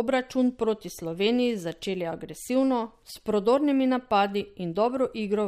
obračun proti Sloveniji začeli agresivno, s prodornimi napadi in dobro igro